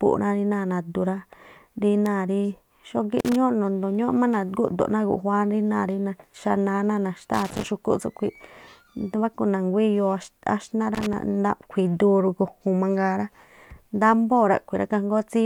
rá náa̱ na̱du rá ri náa̱ rí xógí má nagúꞌdo̱ꞌ náa̱ guꞌjuáá ri náa̱ rí náa̱ xanáá náa̱ naxtáa̱ tsú xu̱kúꞌ tsúkhui̱, mbáku na̱guá iyoo á- áxná- rá, naꞌkhui̱ nduru̱gu̱ju̱n mangaa rá, ndámbóo̱ ráꞌkhui̱ rá ikhaa jngóó tsíyóꞌ